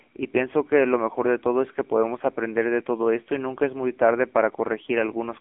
Y pienso que lo mejor de todo es que podemos aprender de todo esto y nunca es muy tarde para corregir algunos